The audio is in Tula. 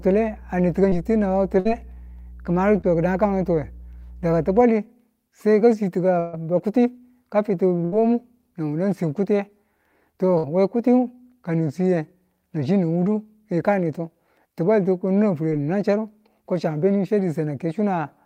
kitule ane ti̱ganchi ti na naba ki̱tule ki̱madu ki̱dankan tuwe nga ti̱bwali seka siti ka ba kuti ka fitu ba wamu nan wamu ka swun kutenge to we kutenge kani siye nanchi ni wudu kini kanitu tịbwalitu ko nina furodu ninang chaddu ko chambu beni fedi sanang ke sun